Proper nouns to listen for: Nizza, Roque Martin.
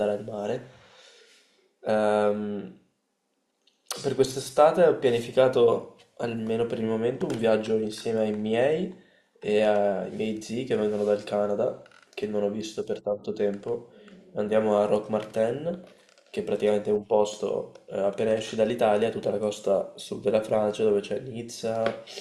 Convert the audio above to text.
al mare. Ehm, per quest'estate ho pianificato, almeno per il momento, un viaggio insieme ai miei e ai miei zii che vengono dal Canada, che non ho visto per tanto tempo. Andiamo a Roque Martin che praticamente è un posto, eh, appena esci dall'Italia, tutta la costa sud della Francia, dove c'è Nizza,